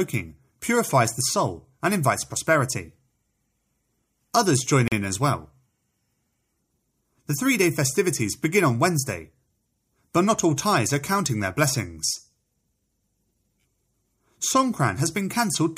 soaking purifies the soul and invites prosperity. Others join in as well. The three day festivities begin on Wednesday, but not all Thais are counting their blessings. Songkran has been cancelled